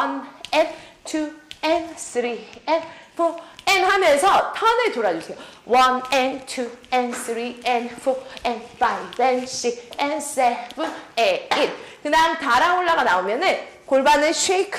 and 2 and 3 and 4 n 하면서 턴을 돌아주세요. 1 and 2 and 3 and 4 and 5 and 6 and 7 and 8그 다음 달아 올라가 나오면은 골반을 쉐이크를